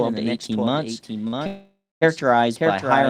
in the next 12 to 18 months, characterized by higher